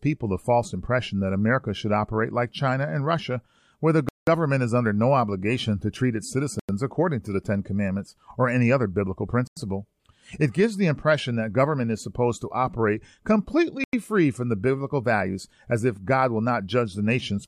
people the false impression that America should operate like China and Russia, where the government is under no obligation to treat its citizens according to the Ten Commandments or any other biblical principle. It gives the impression that government is supposed to operate completely free from the biblical values as if God will not judge the nations